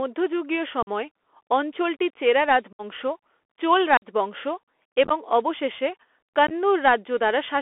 মধ্যযুগীয় সময়ে, অঞ্চলটি চেরা রাজবংশ, চোল রাজবংশ এবং অবশেষে কান্নুর রাজ্য দ্বারা